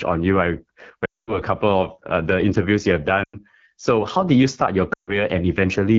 on you, I couple of uh, the interviews you have done. So, how did you start your and eventually